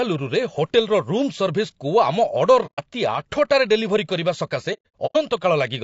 ବେଙ୍ଗାଲୁରୁରେ ହୋଟେଲର ରୁମ୍‌ ସର୍ଭିସ୍‌କୁ ଆମ ଅର୍ଡର ରାତି ୮ଟାରେ ଡେଲିଭରି କରିବା ସକାଶେ ଅନନ୍ତ କାଳ ଲାଗିଗଲା,